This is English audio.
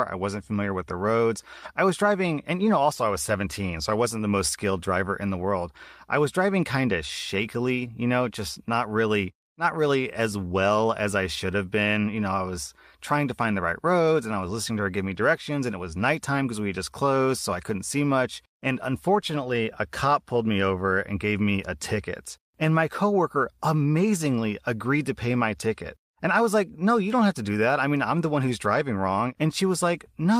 I wasn't familiar with the roads. I was driving, and you know, also I was 17, so I wasn't the most skilled driver in the world. I was driving kind of shakily, you know, just not really. Not really as well as I should have been. You know, I was trying to find the right roads and I was listening to her give me directions, and it was nighttime because we just closed, so I couldn't see much. And unfortunately, a cop pulled me over and gave me a ticket. And my coworker amazingly agreed to pay my ticket. And I was like, no, you don't have to do that. I mean, I'm the one who's driving wrong. And she was like,